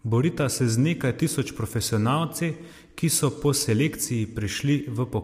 Borita se z nekaj tisoč profesionalci, ki so po selekciji prišli v